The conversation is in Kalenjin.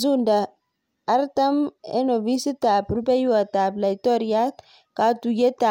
Nzunda-4Ofisit ab Rupeiywot ap Laitoriat, Katuiyet